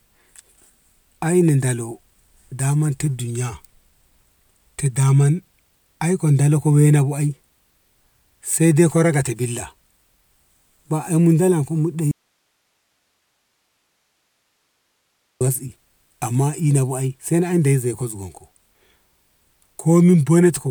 Aina dalo daman tid duniyya te daman aiko dala wena bu ai sedaiko rakata billa ba a mu dalan ko mudai rayuwas i amma a in abu ai sai an deyyi zoiko zugon ku komin banat ko